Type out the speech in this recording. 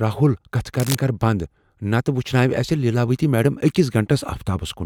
راہُل! کتھہٕ کرنہِ كر بنٛد، نتہٕ وُچھناوِ اسہِ لیلاوتی میڈم أکس گنٹس آفتابس کُن۔